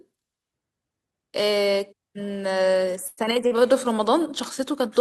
آه، كان آه، السنة دي برضه في رمضان شخصيته كانت